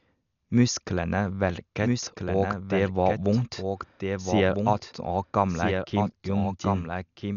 Musklene verket og det var vondt, sier 18 år gamle Kim